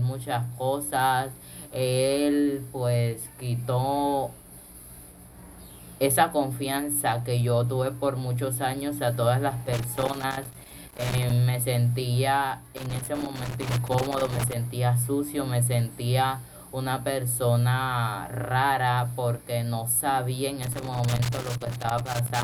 muchas cosas. Él pues quitó esa confianza que yo tuve por muchos años a todas las personas eh, me sentía en ese momento incómodo, me sentía sucio, me sentía una persona rara porque no sabía en ese momento lo que estaba